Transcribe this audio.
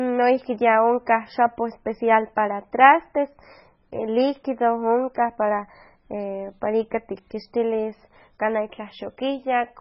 ya onkah xapoh especial para trastes líquido onkah, para para ika tikixtilis kanah itlah xokihyak